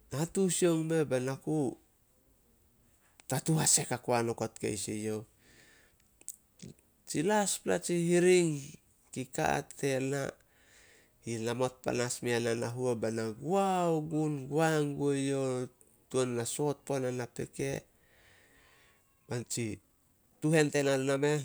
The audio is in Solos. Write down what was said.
Hatusioung meh, be na ku tatu hasek hakoan keis e youh. Tsi laspla tsi hiring kei ka tena yi namot panas me yana in na huo, be na goa gun, goa gue youh tuan na soot puana na peke. Ba nitsi tuhen tena ri na meh,